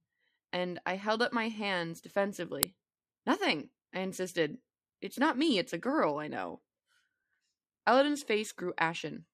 and I held up my hands defensively. Nothing, I insisted. It's not me, it's a girl I know. Elodin's face grew ashen.